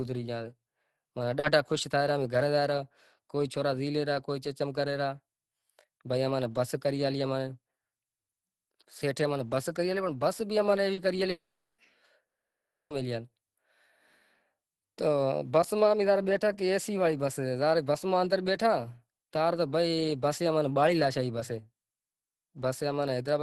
شوٹی، مطلب ایوا بھی سوکرا زکو ورت راکھیں نوراتری را، ای نو ڈینہں بھی راکھی شگتا مطلب ڈیلی نی چھوٹی ہوئے مطلب ہوارے نوں ورت راکھے مطلب ہوارے نوں کوئی کھاتا پیتا نتھی پسے مطلب چانہیں فروٹ کھائے ورت کھولے پسے ماتا رے